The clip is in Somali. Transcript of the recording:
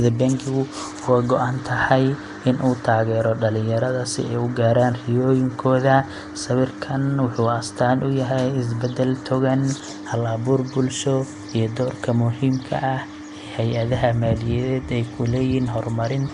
bangigu uga go’an tahay in uu taageero dhallinyarada si ay u gaaraan riyooyinkooda. Sawirkan wuxuu astaan u yahay isbeddel togan, hal-abuur bulsho iyo doorka muhiimka ah ee hey’adaha maaliyadeed ay ku leeyihiin horumarinta waxbarashada iyo dhallinyarada. Ugu dambeyn, waxaa muuqata isfaham iyo niyad-wanaag ka dhexeeya maamulka bangiga iyo ardayda, taas oo muujinaysa in la dhisayo bulsho